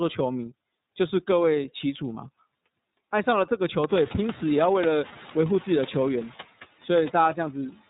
做球迷，就是各为其主嘛。爱上了这个球队，平时也要为了维护自己的球员，所以大家这样子，